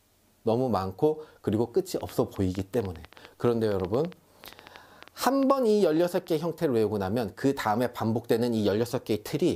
너무 많고 그리고 끝이 없어 보이기 때문에 그런데 여러분 한 번 이 16개 형태를 외우고 나면 그 다음에 반복되는 이 16개의 틀이